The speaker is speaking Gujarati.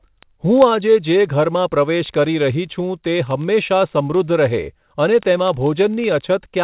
હું આજે જે ઘરમાં પ્રવેશ કરી રહી છું, તે હંમેશા સમૃદ્ધ રહે અને તેમાં ભોજનની અછત ક્યારેય